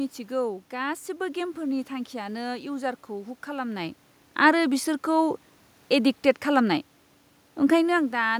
मिथिगौ गासिबो गेमफोरनि थांखियानो इउजारखौ हुक खालामनाय आरो बिसोरखौ एडिक्टेट खालामनाय। ओंखायनो आं दानो